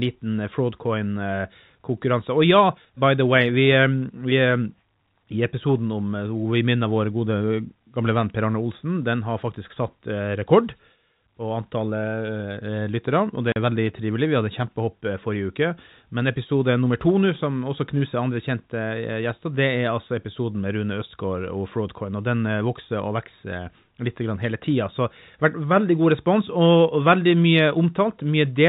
liten eh, fraudcoin-konkurranse. Eh, Og ja, by the way, vi, eh, vi i episoden om hvor vi minner vår gode gamle venn Per Arne Olsen, den har faktisk satt rekord og antallet uh, lyttere, og det er veldig trivelig. Vi hadde kjempehopp eh, forrige uke. Men episode nummer to nå, som også knuser andre kjente eh, gjester, det er altså episoden med Rune Østgaard og Fraudcoin. Og den vokser og vokser litt grann hele tida. Så det har vært veldig god respons, og veldig mye omtalt. Mye